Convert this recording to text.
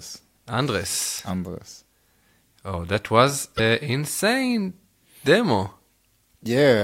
Andres. Andres. Oh, that was insane demo. Yeah,